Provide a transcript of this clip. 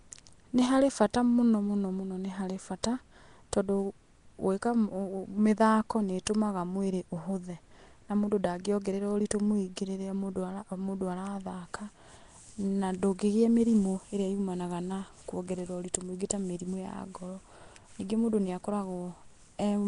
Nĩ harĩ bata mũno mũno mũno nĩ harĩ bata tondũ, gwĩka mũ mũ mĩthako nĩ ĩtũmaga mwĩrĩ ũhũthe na mũndũ ndangiongerera ũritu mũingĩ rĩrĩa mũndũ ara mũndũ arathaka, na ndũngĩgia mĩrimũ ĩrĩa yumanaga na kuongerera ũritũ mũingĩ ta mĩrimũ ya ngoro. Ningĩ mũndũ nĩakoragwo e